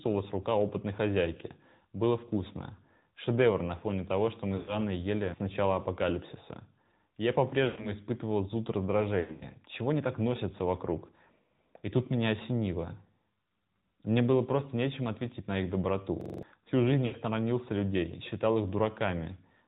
чувствовалась рука опытной хозяйки. Было вкусно. Шедевр на фоне того, что мы Жанной ели с начала апокалипсиса. Я по-прежнему испытывал зуд раздражения. Чего не так носятся вокруг? И тут меня осенило. Мне было просто нечем ответить на их доброту. Всю жизнь сторонился людей, считал их дураками –